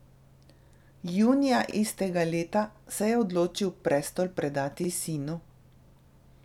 Junija istega leta se je odločil prestol predati sinu.